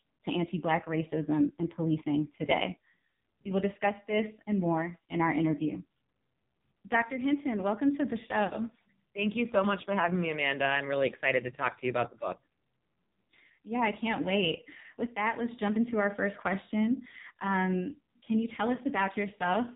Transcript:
to anti Black racism and policing today. We will discuss this and more in our interview. Dr. Hinton, welcome to the show. Thank you so much for having me, Amanda. I'm really excited to talk to you about the book. Yeah, I can't wait. With that, let's jump into our first question. Um, can you tell us about yourself